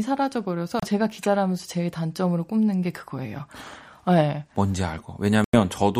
사라져 버려서 제가 기자라면서 제일 단점으로 꼽는 게 그거예요. 네. 뭔지 알고. 왜냐면 하 저도